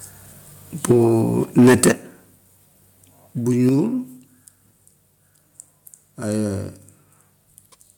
bu nete, bu ñuul